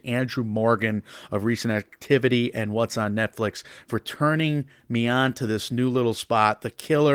Andrew Morgan of Recent Activity and What's on Netflix for turning me on to this new little spot, The Killer.